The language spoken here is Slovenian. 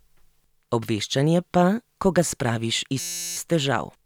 Obveščanje pa, ko ga spraviš iz težav.